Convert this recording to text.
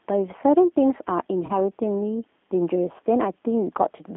but if certain things are inherently dangerous then I think we got to